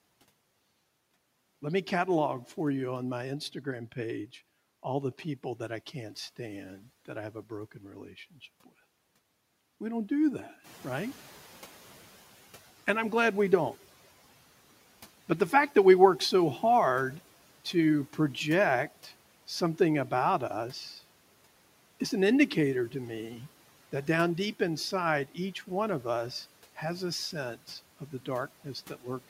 Let me catalog for you on my Instagram page all the people that I can't stand that I have a broken relationship with. We don't do that, right? And I'm glad we don't. But the fact that we work so hard to project something about us is an indicator to me that down deep inside, each one of us has a sense of the darkness that lurks